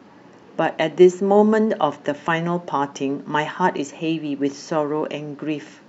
but at this moment of the final parting my heart is heavy with sorrow and grief